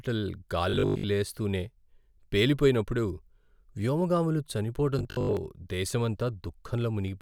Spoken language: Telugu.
షటిల్ గాల్లోకి లేస్తూనే పేలి పోయినప్పుడు వ్యోమగాములు చనిపోవటంతో దేశమంతా దుఖంలో